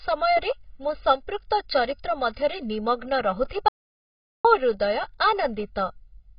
ସମୟରେ ମୁଁ ସମ୍ପୃକ୍ତ ଚରିତ୍ର ମଧ୍ୟରେ ନିମଗ୍ନ ରହୁଥିବାରୁ ମୋ ହୃଦୟ ଆନନ୍ଦିତ